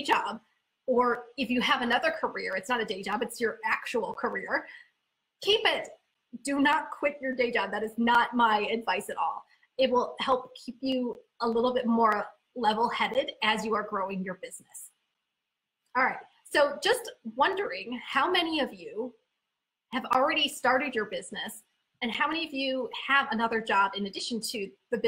job or if you have another career, it's not a day job, it's your actual career, keep it. Do not quit your day job. That is not my advice at all. It will help keep you a little bit more level headed as you are growing your business. All right. So, just wondering how many of you have already started your business and how many of you have another job in addition to the